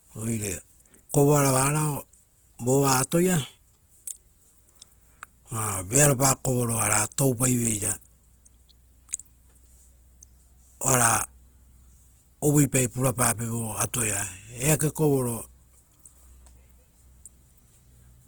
Oire kovoara varao vova atoia, a-vearopa kovoro oara toupaiveira oara uvuipai purapape vo atoia eake kovoro,